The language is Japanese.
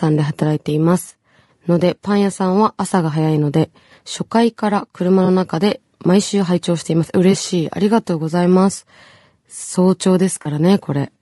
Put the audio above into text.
さんで働いていますのでパン屋さんは朝が早いので初回から車の中で毎週拝聴しています嬉しいありがとうございます早朝ですからねこれ